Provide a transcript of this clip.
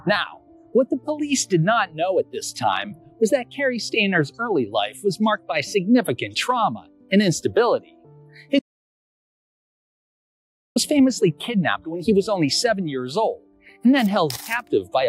Now, what the police did not know at this time was that Cary Stayner's early life was marked by significant trauma and instability. His was famously kidnapped when he was only seven years old and then held captive by a